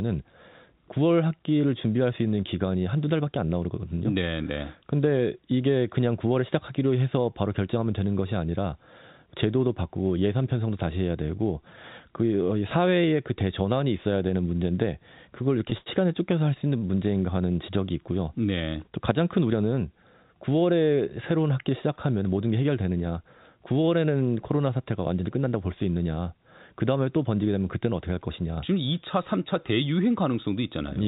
9월 학기를 준비할 수 있는 기간이 한두 달밖에 안 나오거든요. 네, 네. 근데 이게 그냥 9월에 시작하기로 해서 바로 결정하면 되는 것이 아니라 제도도 바꾸고 예산 편성도 다시 해야 되고 그 어, 사회의 그 대전환이 있어야 되는 문제인데 그걸 이렇게 시간에 쫓겨서 할 수 있는 문제인가 하는 지적이 있고요. 네. 또 가장 큰 우려는 9월에 새로운 학기 시작하면 모든 게 해결되느냐. 9월에는 코로나 사태가 완전히 끝난다고 볼 수 있느냐. 그 다음에 또 번지게 되면 그때는 어떻게 할 것이냐. 지금 2차, 3차 대유행 가능성도 있잖아요.